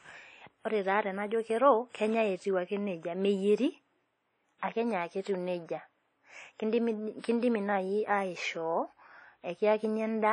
Ore taa tenajo kenyai raw, kenyai etiu neija , meyieri akenyai ake etiu neijaa. Kindimi naaji aishoo ekiyakini endaa